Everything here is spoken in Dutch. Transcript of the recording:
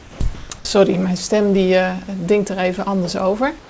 Sorry, mijn stem die uh, er even anders over.